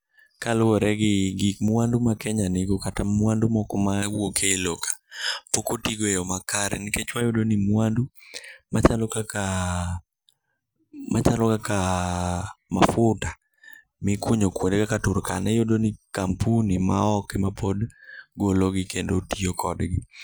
kaluwore gi mwandu ma Kenya nigo kata mwandu moko mawuok e lowo ka, pok otigo e yo makare nikech wayudo ni mwandu machalo kaka mafuta mikunyo kwonde kaka Turkana, iyudo ni kampuni ma oko ema pod gologi kendo tiyo kodgi.